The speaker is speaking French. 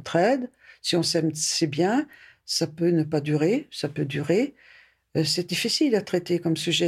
s'entraide. Si on s'aime, c'est bien. Ça peut ne pas durer, ça peut durer. c'est difficile à traiter comme sujet.